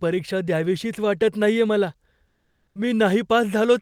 परीक्षा द्यावीशीच वाटत नाहीये मला. मी नाही पास झालो